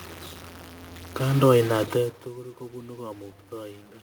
Kandoinatet tukul kopunu Kamuktaindet